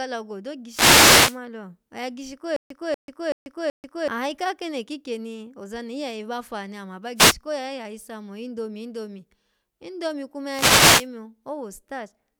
alago odo gishi ko yama lo, oya gishi ko aha yi ka keno kikyeni ozani iyaye ba faha ni ama ba gishi yo, ayiso amo indomie indomie indomie kuma ya shemye mbo, owo starch,